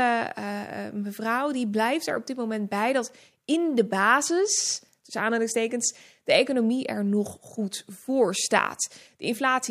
eh, eh, mevrouw die blijft er op dit moment bij dat in de basis, dus aanhalingstekens, de economie er nog goed voor staat. De inflatie